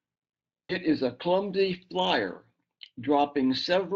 It is a clumsy flier, dropping several